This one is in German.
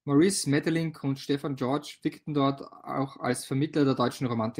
Maurice Maeterlinck und Stefan George wirkten dort auch als Vermittler der deutschen Romantik.